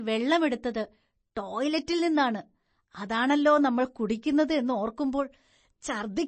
വെള്ളം എടുത്തത് ടോയ്‌ലെറ്റില്‍ നിന്നാണ്, അതാണല്ലോ നമ്മള്‍ കുടിക്കുന്നത് എന്നോര്‍ക്കുമ്പോള്‍ ഛര്‍ദ്ദിക്കാന്‍